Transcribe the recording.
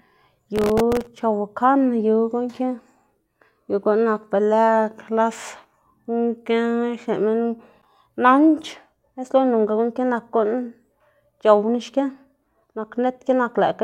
yu chabacana yu guꞌn ki, yu guꞌn nak be lëꞌ klas guꞌn ki xneꞌ minn nanc̲h̲, bos nonga guꞌn ki nak guꞌn c̲h̲owná xki, nak nit ki nak lëꞌkga